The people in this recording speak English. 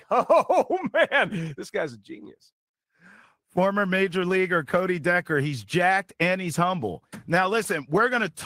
oh man, this guy's a genius. Former major leaguer Cody Decker, he's jacked and he's humble. Now, listen, we're going to